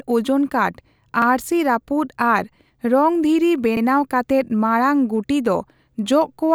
ᱳᱡᱚᱱ ᱠᱟᱴ, ᱟᱹᱨᱥᱤ ᱨᱟᱹᱯᱩᱫ ᱟᱨ ᱨᱚᱝ ᱫᱷᱤᱨᱤ ᱵᱮᱱᱟᱣ ᱠᱟᱛᱮᱫ ᱢᱟᱲᱟᱝ ᱜᱩᱴᱤ ᱫᱚ ᱡᱚᱜᱽ ᱠᱚᱣᱟᱜ